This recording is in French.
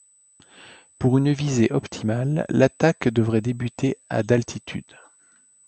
Pour une visée optimale, l'attaque devait débuter à d'altitude.